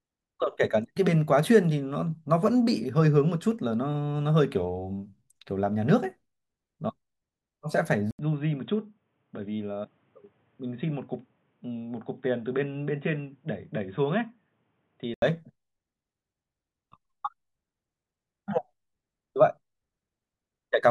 Còn kể cả những cái bên quá chuyên thì nó nó vẫn bị hơi hướng một chút là nó nó hơi kiểu kiểu làm nhà nước ấy nó, nó sẽ phải du di một chút bởi vì là mình xin một cục ừ, một cục tiền từ bên bên trên đẩy đẩy xuống ấy thì đấy vậy kể cả